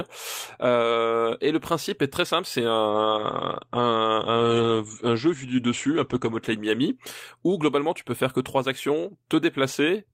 Euh, et le principe est très simple, c'est un, un, jeu vu du dessus, un peu comme Hotline Miami, où globalement tu peux faire que trois actions, te déplacer,